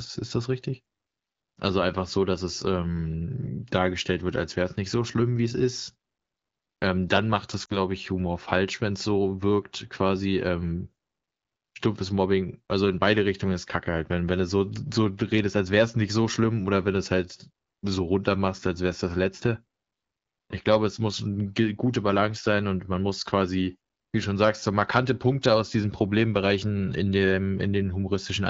das, ist das richtig? Also einfach so, dass es ähm, dargestellt wird, als wäre es nicht so schlimm, wie es ist. Ähm, dann macht das, glaube ich, Humor falsch, wenn es so wirkt, quasi ähm, stumpfes Mobbing, also in beide Richtungen ist Kacke halt, wenn, wenn du so, so redest, als wäre es nicht so schlimm oder wenn es halt so runter machst, als wäre es das letzte. Ich glaube, es muss eine gute Balance sein und man muss quasi, wie du schon sagst, so markante Punkte aus diesen Problembereichen in, dem, in den humoristischen